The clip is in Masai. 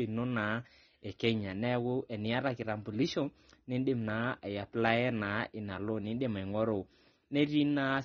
ino naa e Kenya neku eniata kitambulisho nindim naa ae apply naa ina loan netii naa